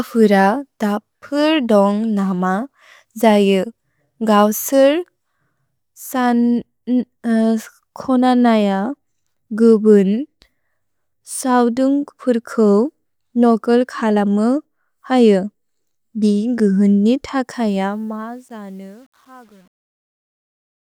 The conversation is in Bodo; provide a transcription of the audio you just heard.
मबफुर तपुर् दोन्ग् नम जयु। गप्सुर् सन् कोननय गुबुन् सव्दुन्ग् पुर्कु नोकुल् कलमु हयु। भि गुहुन्नि तकय म जनु हगुन्।